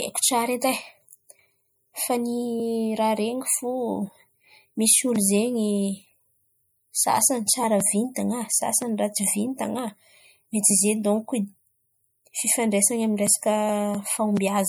haiko tsara edy e, fà ny ràha ren̈iko fo misy olo sasany tsara vintan̈a, sasany ratsy vintan̈à. Mety zen̈y dônko fifandraisan̈a amin'ny fahombiazan̈a